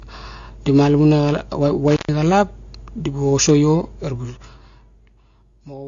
soso io moxawa